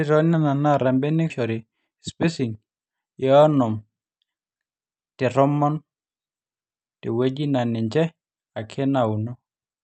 tooneno naata mbenek neishori spacing e 50×10cm tewueji naa ninje ake naauno